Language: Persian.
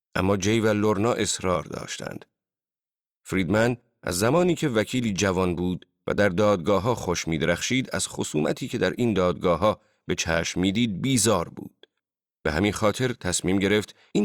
اما جی و لورنا اصرار داشتند. فریدمن از زمانی که وکیلی جوان بود و در دادگاه ها خوش می درخشید از خصومتی که در این دادگاه ها به چشم میدید بیزار بود. به همین خاطر تصمیم گرفت این